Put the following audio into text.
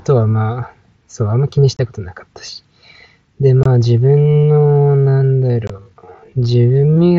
とはまあそうあんま気にしたことなかったしでまあ自分のなんだろう自分磨